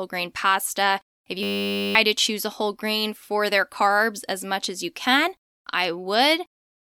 grain pasta. If you to choose a whole grain for their carbs as much as you can, I would.